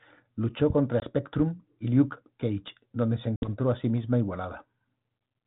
Luchó contra Spectrum y Luke Cage donde se encontró a sí misma igualada.